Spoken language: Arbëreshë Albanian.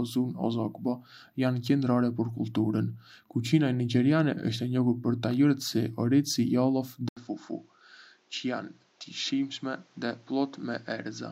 Osun-Osogbo janë qendrore për kulturën. Kuzhina nigeriane është e njohur për tajuret si orizi jollof dhe fufu, çë janë të shijshme dhe plot me erëza.